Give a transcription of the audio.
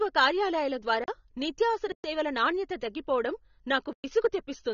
కార్యాలయాల ద్వారా నిత్యావసర సేవల నాణ్యత తగ్గిపోవడం నాకు విసుగు తెప్పిస్తుంది.